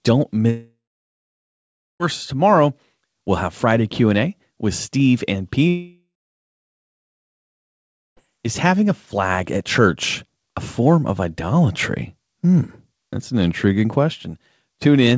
Don't miss course, tomorrow we'll have Friday Q&A with Steve and Pete. Is having a flag at church a form of idolatry? Hmm, that's an intriguing question. Tune in